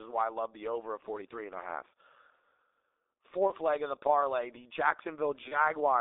is why I love the over of 43 and a half. Fourth leg of the parlay, the Jacksonville Jaguars